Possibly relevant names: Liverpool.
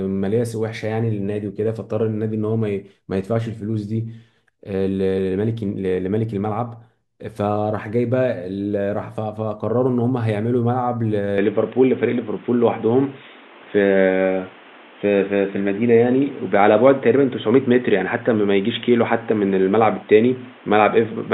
ماليه س- وحشه يعني للنادي وكده فاضطر النادي ان هو ما ي- ما يدفعش الفلوس دي آه، ل- لملك ل- لملك الملعب فراح جاي بقى ال- راح ف- فقرروا ان هم هيعملوا ملعب لليفربول لفريق ليفربول لوحدهم في في في في المدينه يعني وب- على بعد تقريبا 900 متر يعني حتى ما يجيش كيلو حتى من الملعب التاني ملعب إف...